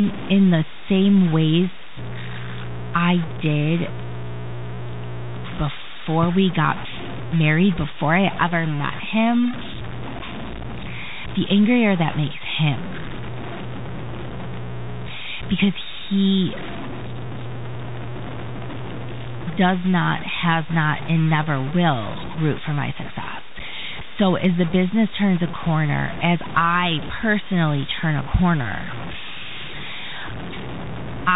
in the same ways I did before we got married, before I ever met him, the angrier that makes him. Because he does not, has not, and never will root for my success. So as the business turns a corner, as I personally turn a corner,